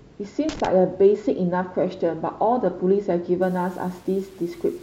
it seems like a basic enough question but all the police have given us are these descriptor